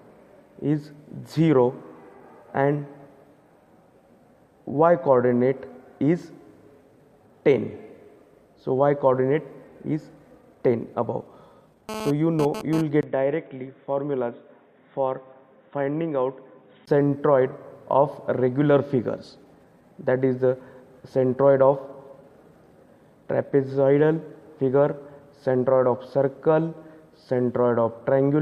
is 0 and y coordinate is 10 so y coordinate is 10 above so you know you will get directly formulas for finding out centroid of regular figures that is the centroid of trapezoidal figure centroid of circle centroid of triangular